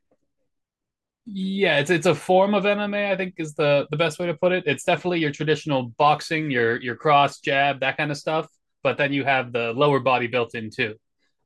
Yeah, it's it's a form of MMA, I think is the the best way to put it. It's definitely your traditional boxing, your your cross jab, that kind of stuff. But then you have the lower body built in too.